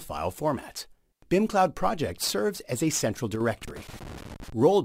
file formats. BIMcloud Project serves as a central directory, rollback